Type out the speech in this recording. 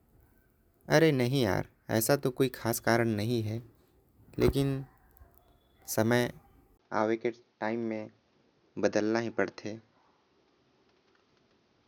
अरे नही यार कोई ख़ास कारण नही है। लेकिन समय आवे के टाइम में थोड़ा बहुत बदलना चाहिए।